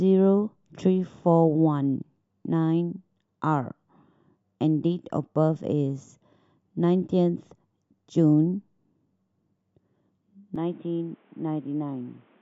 zero three four one nine R and date of birth is nineteenth June nineteen ninety nine